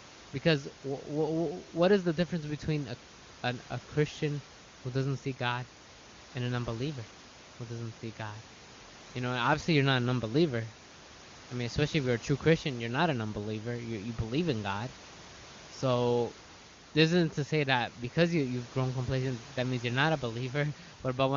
Because w- w- what is the difference between a an, a Christian who doesn't see God and an unbeliever who doesn't see God? You know, obviously you're not an unbeliever. I mean, especially if you're a true Christian, you're not an unbeliever. You you believe in God, so this isn't to say that because you you've grown complacent that means you're not a believer but but what